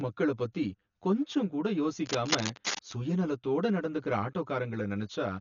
மக்கள பத்தி கொஞ்சங்கூட யோசிக்காம சுயநலத்தோட நடந்துக்கற ஆட்டோகாரங்கள நெனச்சா